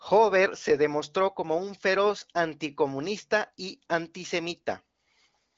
Hoover se demostró como un feroz anticomunista y antisemita.